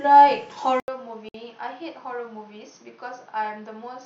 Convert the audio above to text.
like horror movie I hate horror movies because I'm the most